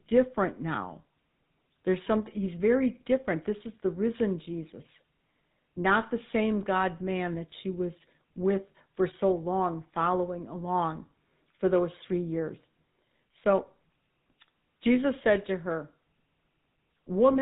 different now. There's something, he's very different. This is the risen Jesus, not the same God man that she was with for so long, following along for those three years. So Jesus said to her, Woman,